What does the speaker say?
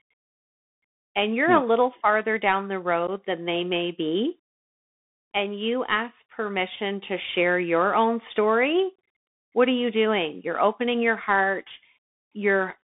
and you're a hmm. little farther down the road than they may be, and you ask permission to share your own story, what are you doing? You're opening your heart you're